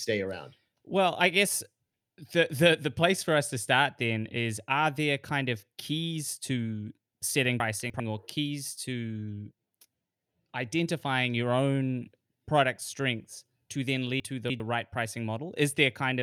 stay around. Well, I guess the, the the place for us to start then is are there kind of keys to setting pricing or keys to identifying your own product strengths to then lead to the right pricing model is there kind